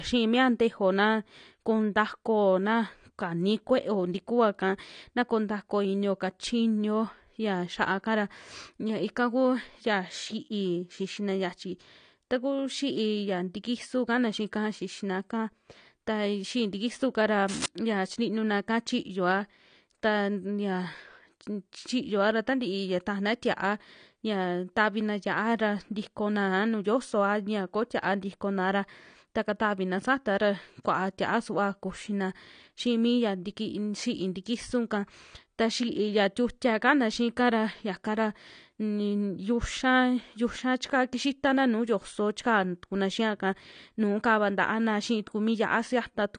xii mia ntejeo na koon takuo, na kani kue'eo tikuaka na koo taku iniyo kachiñuyo xia xa'aka ra, ya ika kuu ya xi'í xixina xiachi ta kuu xi'í ya tikisu kaana xiika xixinaka, ta xi'í tikisu'ka ra yia chininunaa'ka chiyoa ta ya chiyoa ra tantii ya tajana tia'a ya tavina yia'a ra tikonaa nuu yoso a ya koo tia'a ntikona ra ta katavina sataa ra kua'a tia'a suva kuxina xii mi ya tiki xii tikisu'ka, ta xi'í ya tiutia kana xiika ra, yaka ra nii yuxa, yuxa chika xitana nuu yoso chika tukuna xiaka nuu kava ntaana xii tuku mi yia'a, suyata